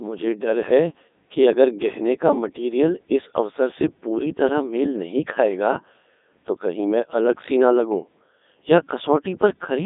मुझे डर है कि अगर गहने का मटीरियल इस अवसर से पूरी तरह मेल नहीं खाएगा तो कहीं मैं अलग सी न लगूं या कसौटी पर खरी